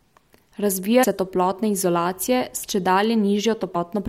Razvijajo se toplotne izolacije s čedalje nižjo toplotno